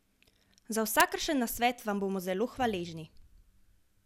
Za vsakršen nasvet vam bomo zelo hvaležni!